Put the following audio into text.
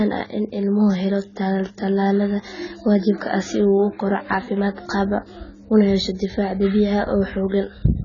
ah in ilmuhu helo tallaalada waajibka ah si uu u koro caafimaad qaba una yeesho difaac dabiici ah oo xoogan